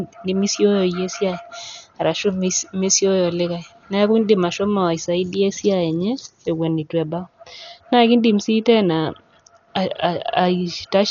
nimisio iyie esiai ashu mesio olikai neaku indim ashomo asaidia esiai enye ewen eton eitu ebau, nake indim sii teena aitasheki